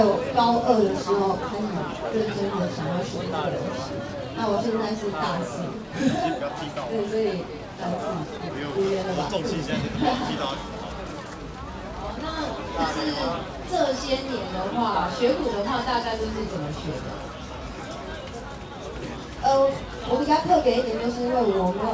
我高二的时候开始认真的想要学这个东西。那我现在是大四。对，所以三四五，五月份吧。重现在是到。好，那就是。千年的话，学古的话，大概都是怎么学的？呃，我比较特别一点，就是因为我没有